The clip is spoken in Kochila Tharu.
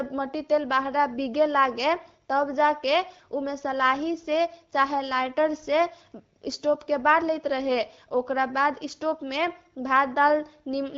मटितेल बाहरा विगे लागे तब जाके उमे सलाहिसे चाहे लाइटर से स्टोभ के बार लेइत रहे ओकरा बाद स्टोभ मे भात, दाल,